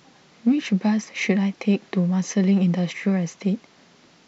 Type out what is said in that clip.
which bus should I take to Marsiling Industrial Estate